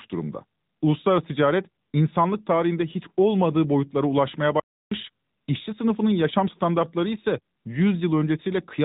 durumda. Uluslararası ticaret, insanlık tarihinde hiç olmadığı boyutlara ulaşmaya başlamış, işçi sınıfının yaşam standartları ise 100 yıl öncesiyle